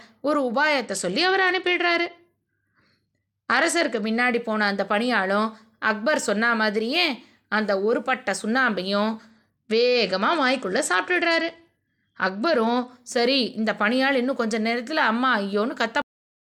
ஒரு உபாயத்தை சொல்லி அவர் அனுப்பிடுறாரு அரசருக்கு முன்னாடி போன அந்த பணியாளும் அக்பர் சொன்ன மாதிரியே அந்த ஒரு பட்ட சுண்ணாம்பையும் வேகமாக வாய்க்குள்ளே சாப்பிட்டுடுறாரு அக்பரும் சரி இந்த பணியாள் இன்னும் கொஞ்சம் நேரத்தில் அம்மா ஐயோன்னு கத்த